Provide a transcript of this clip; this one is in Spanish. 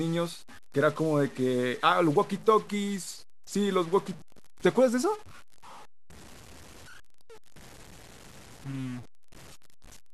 niños, que era como de que, ah, los walkie-talkies, sí, los walkie, ¿te acuerdas de eso? Mm,